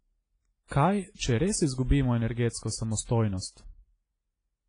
Kaj, če res izgubimo energetsko samostojnost?